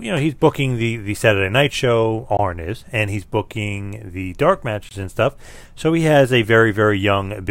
you know he's booking the the Saturday Night Show. Arn is, and he's booking the dark matches and stuff. So he has a very very young